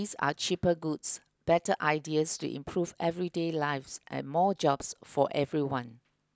are cheaper goods better ideas to improve everyday lives and more jobs for everyone